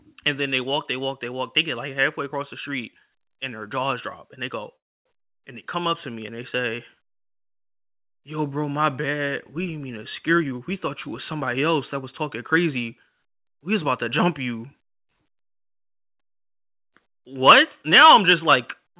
And then they walk, they walk, they walk, they get like halfway across the street and their jaws drop and they go and they come up to me and they say, Yo, bro, my bad. We didn't mean to scare you. We thought you was somebody else that was talking crazy. We was about to jump you. What? Now I'm just like,